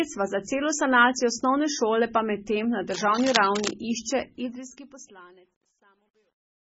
Sredstva za celovito sanacijo osnovne šole pa medtem na državni ravni išče idrijski poslanec Samo Bevk.